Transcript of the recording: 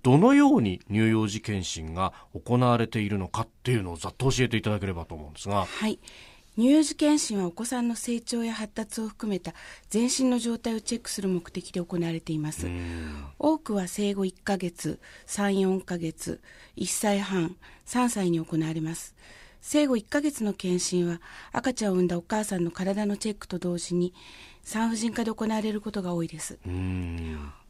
どのように乳幼児検診が行われているのかっていうのをざっと教えていただければと思うんですが。はい乳幼児検診はお子さんの成長や発達を含めた全身の状態をチェックする目的で行われています多くは生後1ヶ月34ヶ月1歳半3歳に行われます生後1ヶ月の検診は赤ちゃんを産んだお母さんの体のチェックと同時に産婦人科で行われることが多いです